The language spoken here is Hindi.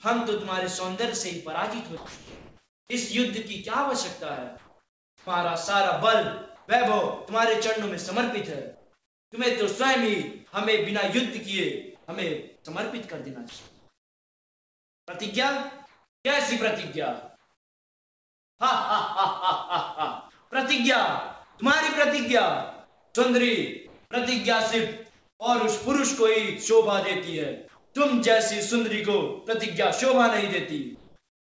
हम तो तुम्हारे सौंदर्य से ही पराजित हो चुके हैं इस युद्ध की क्या आवश्यकता है हमारा सारा बल वैभव तुम्हारे चरणों में समर्पित है तुम्हें तो स्वयं ही हमें बिना युद्ध किए हमें समर्पित कर देना चाहिए प्रतिज्ञा कैसी प्रतिज्ञा हा हा हा हा हा हा प्रतिज्ञा तुम्हारी प्रतिज्ञा सुंदरी प्रतिज्ञा सिर्फ पौरुष पुरुष को ही शोभा देती है तुम जैसी सुंदरी को प्रतिज्ञा शोभा नहीं देती